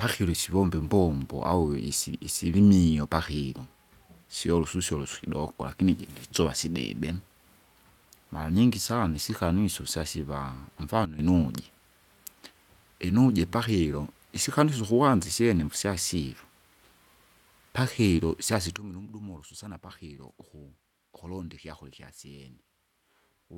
isipakilo sivomba imbombo au isi- isilimio pakilo. syolosu syolusu ikidokwa lakini jinditsova sidebe. Maranyingi sana isikanu isyo syasivana, mfano inuje, inuje pakilo, isikanuse ukuwanza isyene musyasivi, pakilo syasitumila umdumusu sana pakilo uku- ukulonda ikyakurya ikyasyene,